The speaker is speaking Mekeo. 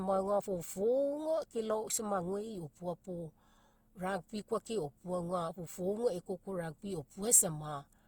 sama fofouga elaokelao isa maguai e'i opua puo rugby koa keopua auga fofouga ekoko rugby eopua sama,